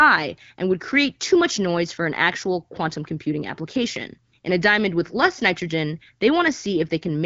high and would create too much noise for an actual quantum computing application. In a diamond with less nitrogen, they want to see if they can